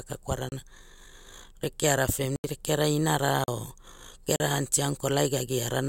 laka kwarana rekeari famili rekeara inara or gera anti anko ai ga giarana